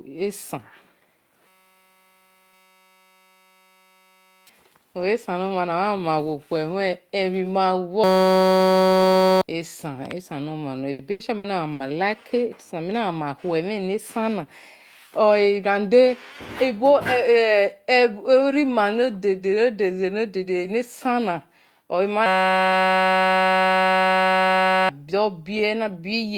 eran, len esan, esan no manor ebezeni me na hue-mhe-esan ole erima ne-de-de nade-de ne-de-de eni esana mana bie